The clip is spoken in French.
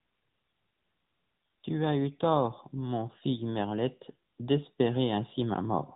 Tu as eu tort, mon fille Merlette, d'espérer ainsi ma mort.